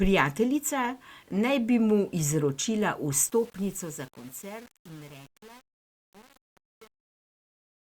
Prijateljica naj bi mu izročila vstopnico za koncert in rekla, naj pride za njo.